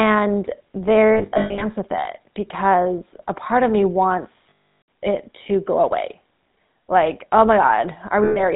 and there's a dance with it because a part of me wants it to go away. Like, oh my God, are we there